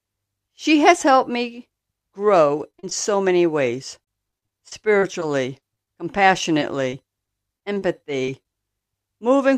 She has helped me grow in so many ways spiritually, compassionately, empathy, moving